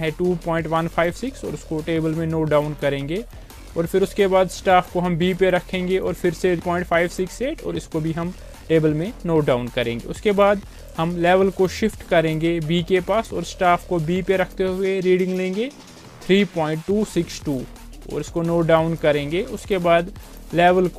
है 2.156 और उसको टेबल में नोट डाउन करेंगे और फिर उसके बाद स्टाफ को हम बी पे रखेंगे और फिर से 3.568 और इसको भी हम टेबल में नोट डाउन करेंगे उसके बाद हम लेवल को शिफ्ट करेंगे बी के पास और स्टाफ को बी पे रखते हुए रीडिंग लेंगे 3.262 और इसको नोट डाउन करेंगे उसके बाद लेवल